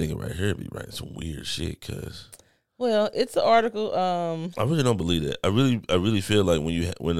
nigga right here be writing some weird shit, cuz. Well, it's an article. Um, I really don't believe that. I really, I really feel like when you ha- when